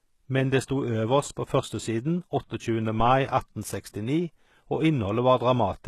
Men det sto øverst på førstesiden 28. mai 1869, og innholdet var dramatisk.